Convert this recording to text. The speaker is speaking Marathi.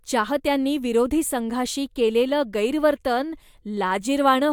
चाहत्यांनी विरोधी संघाशी केलेलं गैरवर्तन लाजिरवाणं